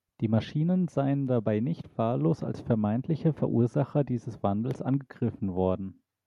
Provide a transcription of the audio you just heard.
Die Maschinen seien dabei nicht wahllos als vermeintliche Verursacher dieses Wandels angegriffen worden.